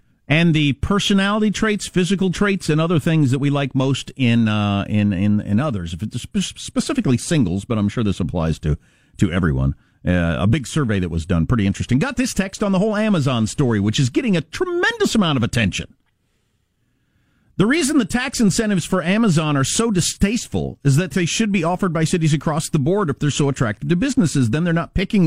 And the personality traits, physical traits, and other things that we like most in uh, in, in in others, if it's specifically singles, but I'm sure this applies to to everyone. Uh, a big survey that was done, pretty interesting. Got this text on the whole Amazon story, which is getting a tremendous amount of attention. The reason the tax incentives for Amazon are so distasteful is that they should be offered by cities across the board if they're so attractive to businesses. Then they're not picking